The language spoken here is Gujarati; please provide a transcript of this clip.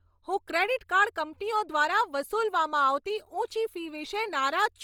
હું ક્રેડિટ કાર્ડ કંપનીઓ દ્વારા વસૂલવામાં આવતી ઊંચી ફી વિશે નારાજ